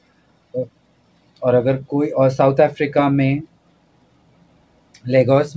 और अगर कोई और साउथ अफ्रीका में लेगोस